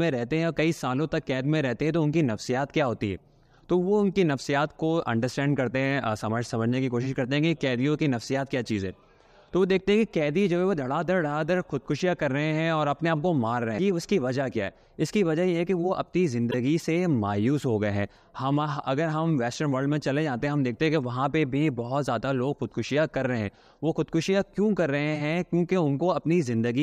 में रहते हैं और कई सालों तक कैद में रहते हैं तो उनकी नफसियात क्या होती है तो वो उनकी नफसियात को अंडरस्टैंड करते हैं समझ समझने की कोशिश करते हैं कि कैदियों की नफसियात क्या चीज़ है तो वो देखते हैं कि कैदी जो है वो धड़ाधड़ धड़ाधड़ खुदकुशियाँ कर रहे हैं और अपने आप को मार रहे हैं कि उसकी वजह क्या है इसकी वजह यह है कि वो अपनी ज़िंदगी से मायूस हो गए हैं हम अगर हम वेस्टर्न वर्ल्ड में चले जाते हैं हम देखते हैं कि वहाँ पर भी बहुत ज़्यादा लोग खुदकुशियाँ कर रहे हैं वो खुदकुशियाँ क्यों कर रहे हैं क्योंकि उनको अपनी ज़िंदगी